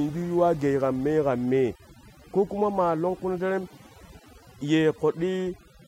shenjui yuwa gei kan mee kan mee ko kuma ma longkuno teerem ye koɗɗi